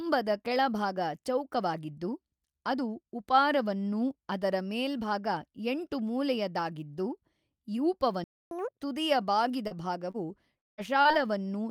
ಕಂಬದ ಕೆಳಭಾಗ ಚೌಕವಾಗಿದ್ದು ಅದು ಉಪಾರವನ್ನೂ ಅದರ ಮೇಲ್ಭಾಗ ಎಂಟು ಮೂಲೆಯದಾಗಿದ್ದು ಯೂಪವನ್ನೂ ತುದಿಯ ಬಾಗಿದ ಭಾಗವು ಚಷಾಲವನ್ನೂ